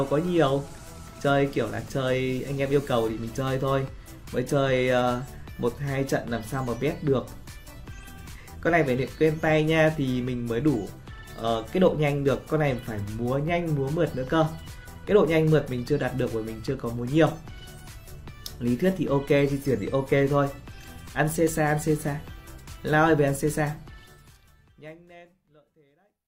có nhiều Chơi kiểu là chơi anh em yêu cầu thì mình chơi thôi Mới chơi uh, một hai trận làm sao mà bét được con này phải luyện quen tay nha thì mình mới đủ uh, cái độ nhanh được con này phải múa nhanh múa mượt nữa cơ cái độ nhanh mượt mình chưa đạt được bởi mình chưa có múa nhiều lý thuyết thì ok di chuyển thì ok thôi ăn xe xa ăn xe xa lao ơi về ăn xe xa nhanh lên lợi thế đấy